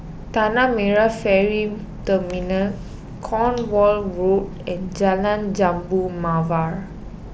Tanah Merah Ferry Terminal Cornwall Road and Jalan Jambu Mawar